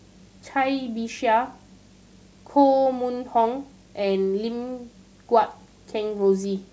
Cai Bixia Koh Mun Hong and Lim Guat Kheng Rosie